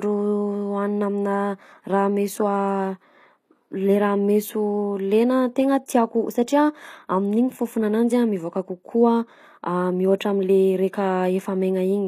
magnandro hanina aminà raha meso le raha meso lena tegna tiako satria amin'igny fofona ananjy a mivoaka kokoa mihoatra am'le raika efa maigna igny,